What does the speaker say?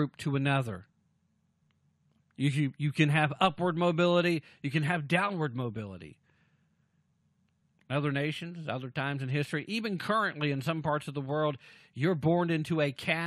to another. You, you, you can have upward mobility, you can have downward mobility other nations, other times in history, even currently in some parts of the world, you're born into a caste